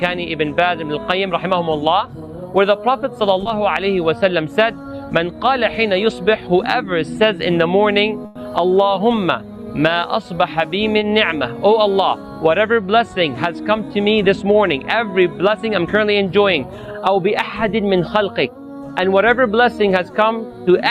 shawkani Ibn Baz, Ibn Al-Qayyim rahimahumullah where the Prophet sallallahu alaihi wasallam said من قال حين يصبح whoever says in the morning Allahumma ما asbaha bi min نعمة. Oh Allah, whatever blessing has come to me this morning, every blessing I'm currently enjoying, aw bi ahadin min khalqik. And whatever blessing has come to